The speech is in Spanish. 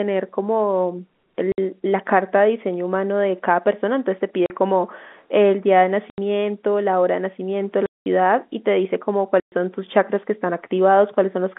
tener como el- la carta de diseño humano de cada persona. Entonces te pide como el día de nacimiento, la hora de nacimiento, la ciudad y te dice como cuáles son tus chakras que están activados, cuáles son los